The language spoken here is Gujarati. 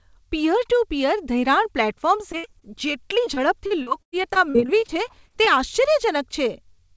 પીઅર ટુ પીઅર ધિરાણ પ્લેટફોર્મ્સે જેટલી ઝડપથી લોકપ્રિયતા મેળવી છે, તે આશ્ચર્યજનક છે.